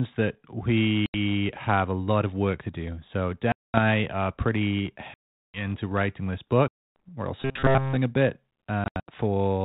that we have a lot of work to do. So Dev I are pretty heavily into writing this book. We're also traveling a bit uh, for